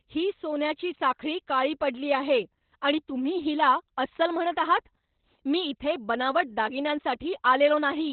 ही सोन्याची साखळी काळी पडली आहे आणि तुम्ही हिला अस्सल म्हणत आहात? मी इथे बनावट दागिन्यांसाठी आलेलो नाही!